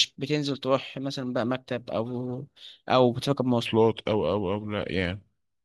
بتنزل تروح مثلا بقى مكتب او او بتركب مواصلات او او او لا يعني